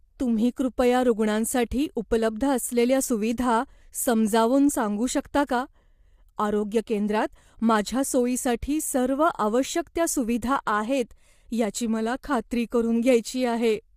तुम्ही कृपया रुग्णांसाठी उपलब्ध असलेल्या सुविधा समजावून सांगू शकता का? आरोग्य केंद्रात माझ्या सोयीसाठी सर्व आवश्यक त्या सुविधा आहेत याची मला खात्री करून घ्यायची आहे.